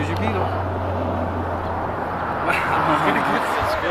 your beetle. Wow. He's gonna get